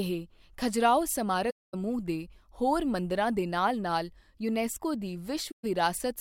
ਇਹ ਖਜੁਰਾਹੋ ਸਮਾਰਕ ਸਮੂਹ ਦੇ ਹੋਰ ਮੰਦਰਾਂ ਦੇ ਨਾਲ ਨਾਲ ਯੂਨੈਸਕੋ ਦੀ ਵਿਸ਼ਵ ਵਿਰਾਸਤ